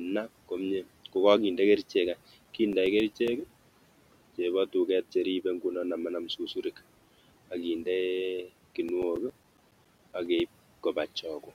komiee kokokindee kerichek aany, kindoi kerichek chebotuket cheribee ng'unon amanam susurik akindee kinuok, akeib kobaa chokoo,